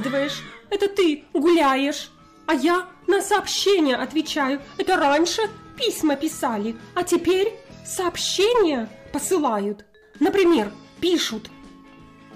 Это ты гуляешь. А я на сообщения отвечаю. Это раньше письма писали, а теперь сообщения посылают. Например, пишут.